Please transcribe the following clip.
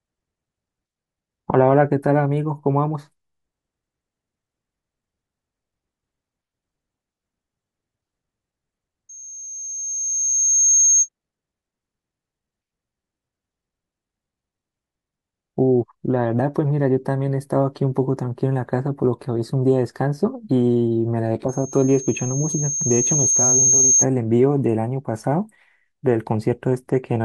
Hola, hola, ¿qué tal amigos? ¿Cómo vamos? Uf, la verdad, pues mira, yo también he estado aquí un poco tranquilo en la casa, por lo que hoy es un día de descanso y me la he pasado todo el día escuchando música. De hecho, me estaba viendo ahorita el envío del año pasado del concierto este que no